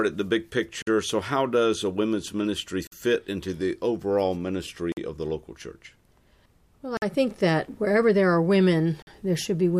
at the big picture. So, how does a women's ministry fit into the overall ministry of the local church? Well, I think that wherever there are women, there should be